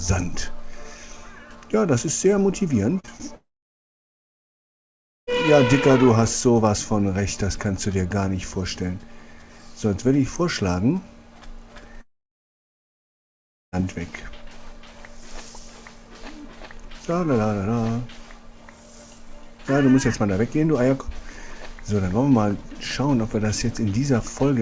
Sand ja, das ist sehr motivierend. Ja, Dicker, du hast sowas von recht, das kannst du dir gar nicht vorstellen. So, jetzt würde ich vorschlagen, Sand weg. da da, da, da, da. Ja, du musst jetzt mal da weggehen, du Eierkopf. So, dann wollen wir mal schauen, ob wir das jetzt in dieser Folge